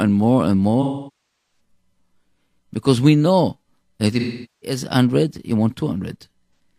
and more and more Because we know that if has 100, he wants 200.